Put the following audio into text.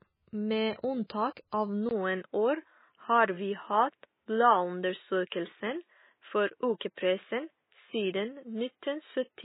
Med unntak av noen år har vi hatt bladundersøkelsen for ukepressen siden 1979.